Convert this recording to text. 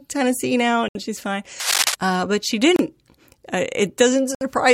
Tennessee now and she's fine. Uh, but she didn't. Uh, it doesn't surprise